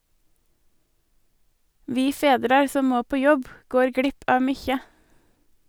Vi fedrar som må på jobb går glipp av mykje.